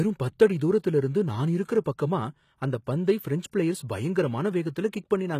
வெறும் பத்தடி தூரத்துல இருந்து நான் இருக்குற பக்கமா அந்த பந்தை ஃபிரெஞ்ச் பிளேயர்ஸ் பயங்கரமான வேகத்துல கிக் பண்ணினாங்க